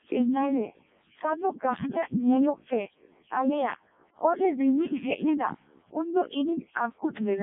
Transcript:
ᱪᱮᱱᱱᱟᱭᱨᱮ ᱪᱟᱸᱫᱳ ᱜᱟᱦᱱᱟᱜ ᱧᱮᱞ ᱚᱠᱛᱮ ᱟᱞᱮᱭᱟᱜ ᱦᱚᱨ ᱨᱮ ᱨᱤᱢᱤᱞ ᱦᱮᱡ ᱞᱮᱱᱟ ᱩᱱᱫᱚ ᱤᱧᱤᱧ ᱟᱹᱠᱩᱛ ᱞᱮᱱᱟ